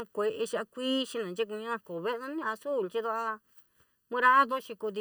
nukuechi a kuiixi na yignia kó veenni azul chidoá, morado chikodi